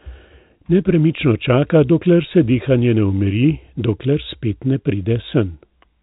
Nepremično čaka, dokler se dihanje ne umiri, dokler spet ne pride sen.